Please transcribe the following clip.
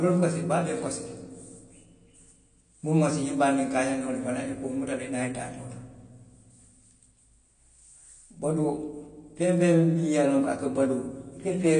doolu buka siti; baalu bee buka siti. munnu maŋ siti, ňiŋ baandiŋ kaaxandiŋolu. fanaŋ, i ka wolu muta i niŋ i ye taa? Baluo. feŋ woo feŋ miŋ ye a loŋ ko a ka baluu. i ka feeree